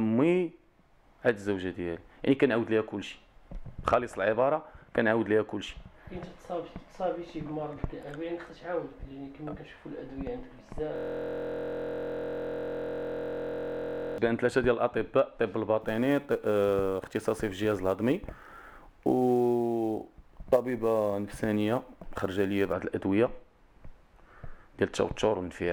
امي هاد الزوجه ديالي يعني كنعاود ليها كلشي خالص العباره كنعاود ليها كلشي انت تصابت تصابي شي بمرض الادويه يعني خصك تعاود يعني كما كنشوفوا الادويه عندك بزاف كنتبان ثلاثه ديال الاطباء الطب الباطني آه، اختصاصي في الجهاز الهضمي و طبيبه نفسانيه خرج ليا بعض الادويه ديال التوتر والانفعال